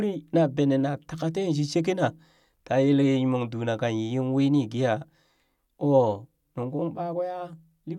uri na benee na taka teen shi sheke na ta yele yimaŋduna kan yi yin wii ni gee aa ooh nunkung ɓakweeha liɓe